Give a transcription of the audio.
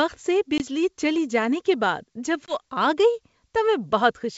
وقت سے بجلی چلی جانے کے بعد جب آ گئی تو میں بہت خوش